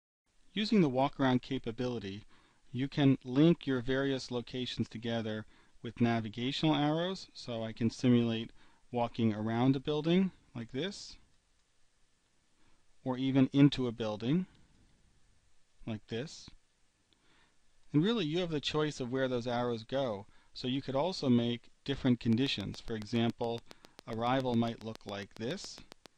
Using the walkaround capability, you can link your various locations together with navigational arrows. So I can simulate walking around a building like this, or even into a building like this. And really you have the choice of where those arrows go. So you could also make different conditions. For example, arrival might look like this.